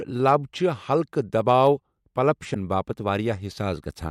لَب چھِ ہلکہٕ دباؤ پلپشن باپتھ واریٛاہ حساس گژھَان